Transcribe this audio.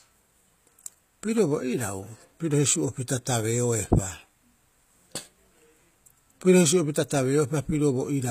Piro bo irau piro hisu'opita tabeoepa. Piro hisu'opita tabeoepa piro bo irau,